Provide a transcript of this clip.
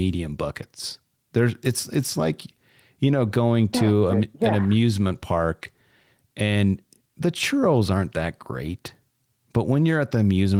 medium buckets. There's it's it's like you know going to a, yeah. an amusement park and the churros aren't that great. But when you're at the amusement